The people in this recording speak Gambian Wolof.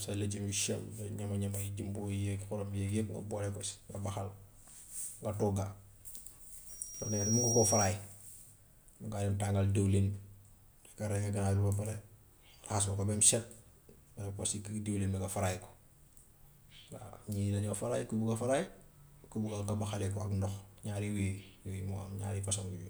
sa léjum yu sew say ñama-ñama yi jumbo yeeg xorom yeeg yëpp nga boole ko si nga baxal, nga togga. Soo demee ba gugg koo frie mun ngaa dem tàngal diwlin, nga rey ganaar bi ba pare, raxas nga ko ba mu set, nga diwlin bi nga frie ko. Waa ñii dañoo frie ku bugga frie, ku bugga nga baxalee ko ak ndox ñaar yooyee yooyu moo am ñaari fasoŋ yooyu,